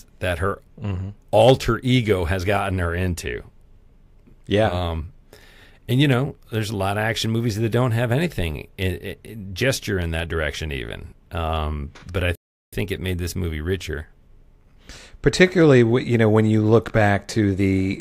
that her mm-hmm. alter ego has gotten her into. Yeah, um, and you know, there's a lot of action movies that don't have anything it, it, it gesture in that direction, even. Um, but I think it made this movie richer. Particularly, you know, when you look back to the